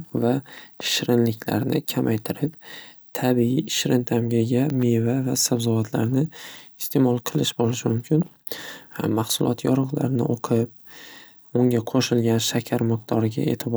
va shirinliklarni kamaytirib tabiiy shirin ta'mga ega meva va sabzavotlarni iste'mol qilish bo'lishi mumkin. Mahsulot yorug'larini o'qib unga qo'shilgan shakar miqdoriga e'tibor